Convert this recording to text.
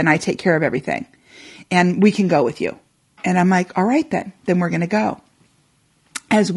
and I take care of everything. And we can go with you. And I'm like, All right, then, then we're going to go. As